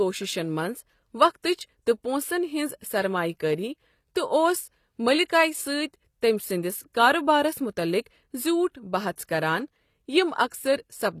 کوٗشِشن منٛز وقٕتچ تہٕ پونٛسن ہنز سرمایہٕ كٲری تہٕ اوس ملكایہٕ سۭتۍ تٔمۍ سٕنٛدِس کارٕ بارس مُتعلِق زیوٹھ بَحژ کَران یِم اکثر سپدان